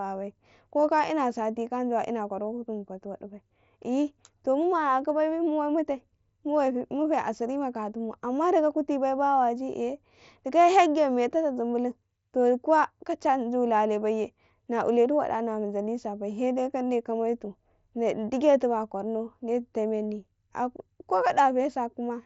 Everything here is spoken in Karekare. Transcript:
bai ko ka in tadu baci belu ka jawa ina kwarakutun ma fat wadi bai ehyi to mu mayaka bai memmuwa mutai mufe a siri ma katu mu amma duka kuti bai bawaji ehye dukai he shege ma metaka zumbulum to kuiwa ka chanjulali bai ye na uledi wadana a ma la bai he dai kade ka wetu he idige tu ba kwainau detu tai meni ko ka ɗatesikama